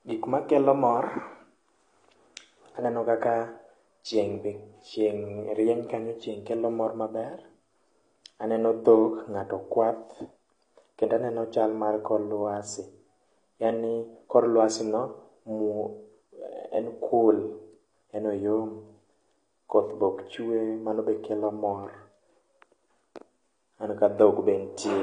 Gik makelo mor aneno kaka chieng' rieny chieng' kelo mor maber aneno dhok ng'ato kwath kendo aneno chal mar kor lwasi en ni kor lwasi no muo en cool yaani oyom koth mokk chwe mano be kelo mor aneno ka dhok ka dhok be ntie